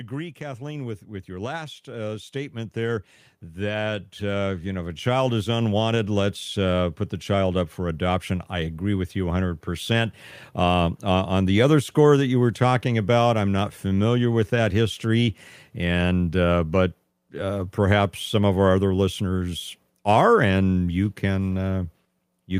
agree, Kathleen, with, with your last uh, statement there that, uh, you know, if a child is unwanted, let's uh, put the child up for adoption. I agree with you 100%. Uh, uh, on the other score that you were talking about, I'm not familiar with that history. And, but perhaps some of our other listeners are, and you can, you